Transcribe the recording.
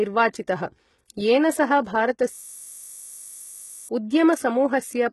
निर्वाचितः, येन सः भारतस्य उद्यमसमूहस्य